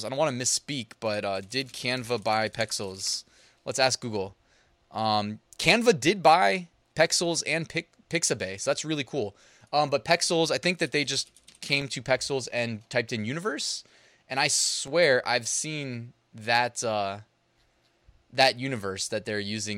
I don't want to misspeak, but uh, did Canva buy Pexels? Let's ask Google. Um, Canva did buy Pexels and Pic- Pixabay, so that's really cool. Um, but Pexels, I think that they just came to Pexels and typed in universe, and I swear I've seen that uh, that universe that they're using